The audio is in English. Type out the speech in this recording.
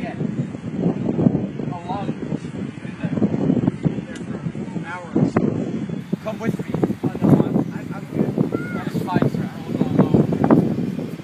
How long have you been there? I've been there for an hour or so. Come with me. Oh no, I'm, I'm, I'm good. That is fine, sir. I will go alone.